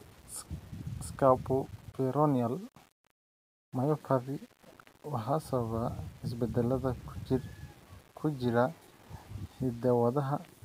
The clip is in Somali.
scapupoperoneal myopathy waxaa sababa isbeddellada ku jira hidda-wadaha